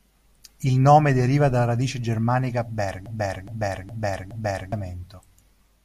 Il nome deriva dalla radice germanica "berga", stanziamento.